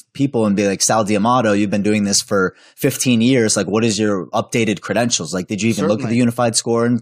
people and be like, Sal D'Amato, you've been doing this for 15 years. Like what is your updated credentials? Like, did you even Certainly. look at the unified score in